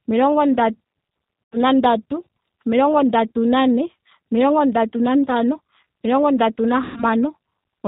omilongo ndatu na ndatu. omilongo ndatu na ne. omilongo ndatu nantano. omilongo nahamano.